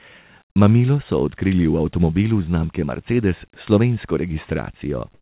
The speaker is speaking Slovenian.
Mamilo so odkrili v avtomobilu znamke Mercedes s slovensko registracijo.